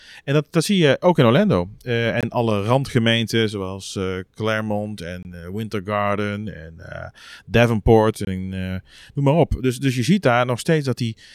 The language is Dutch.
En dat, dat zie je ook in Orlando. en alle randgemeenten, zoals Claremont en Winter Garden en Davenport en noem maar op. Dus, dus je ziet daar nog steeds dat die,